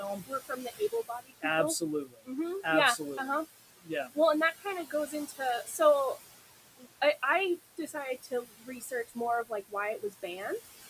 film were from the able-bodied people. Absolutely. Mm-hmm. Absolutely. Yeah. Uh-huh. yeah. Well, and that kind of goes into so I, I decided to research more of like why it was banned